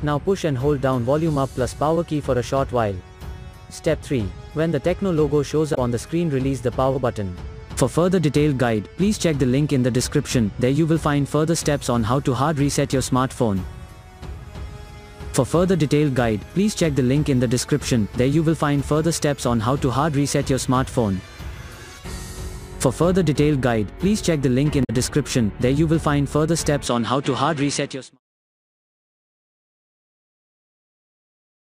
Now push and hold down volume up plus power key for a short while. Step 3. When the Tecno logo shows on the screen release the power button. For further detailed guide, please check the link in the description, there you will find further steps on how to hard reset your smartphone. For further detailed guide, please check the link in the description, there you will find further steps on how to hard reset your smartphone. For further detailed guide, please check the link in description, there you will find further steps on how to hard reset your smartphone.